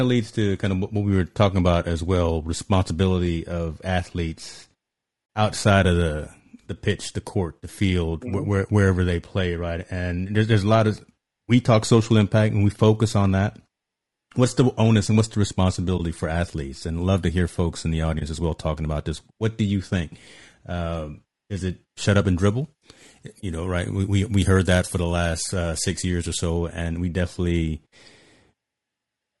of leads to kind of what we were talking about as well, responsibility of athletes outside of the the pitch, the court, the field, mm-hmm. where, wherever they play, right? And there's there's a lot of we talk social impact and we focus on that, what's the onus and what's the responsibility for athletes? And love to hear folks in the audience as well talking about this. What do you think? Uh, is it shut up and dribble? You know, right? We we, we heard that for the last uh, six years or so, and we definitely